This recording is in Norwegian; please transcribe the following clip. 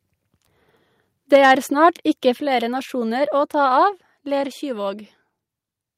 - Det er snart ikke flere nasjoner å ta av , ler Kyvåg.